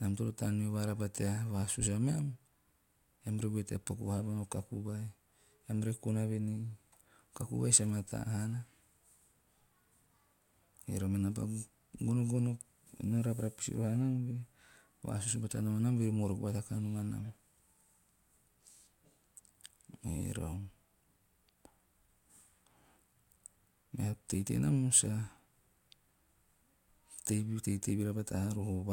Nam toro taneo varaba tea vasusu ameam eam re goe tea paku vahaa maa kaku vai, eam re kona voen ei o kaku vai sa mataa haana." Erau menam pa gonogono na rap- rapisi roho anam beori morroko bata kanom anam. Merau, mea tei tenam sa teitei vira bata haa roho